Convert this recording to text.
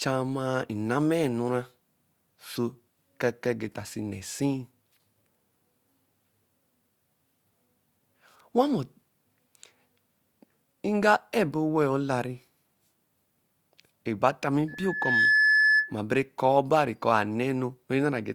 nchama-a, nnama-a enura ɔso nnɛ esi-i. Owamɔ nga a-ebo ewɛ olarɛ neba tami mpio kɔ mmaboru ekạ obari kɔ ana-enu ni nnara egeta